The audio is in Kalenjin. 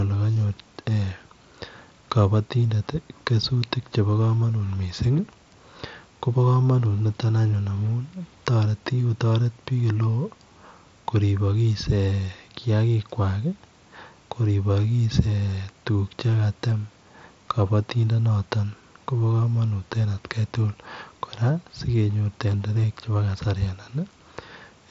kole konyoor eeh kabatindet kesutiik chebo kamanut ii kobaa kamanut anyuun nitoon amuun taretii kikotaret biik koribakis kiagik kwak koribakis tuguuk che Katem kabatindet nitoon kobaa kamanut eng at Kai tugul kora singenyoor tenderek ab kasari